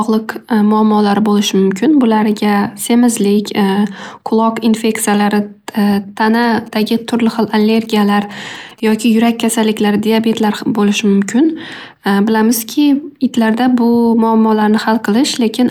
sog'liq muammolari bo'lishi mumkin. Bularga semizlik, quloq infektsiyalari, tanadagi turli xil allergiyalar yoki yurak kasalliklari diabetlar bo'lishi mumkin. Bilamizki itlarda bu muammolarni hal qilish lekin